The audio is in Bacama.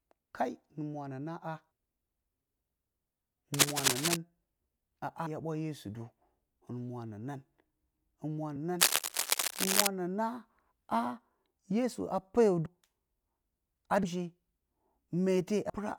kai hɨn mwo na naa ha hɨn mwo na nan a ha yaɓwa yesu də hɨ mwo na nan hɨn mwa na naa ha yesu a peyədə a zɨmsha metə a pa